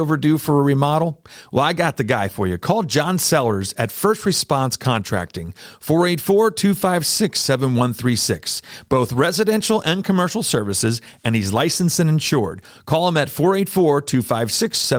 overdue for a remodel? Well, I got the guy for you. Call John Sellers at First Response Contracting, 484 256 7136. Both residential and commercial services, and he's licensed and insured. Call him at 484 256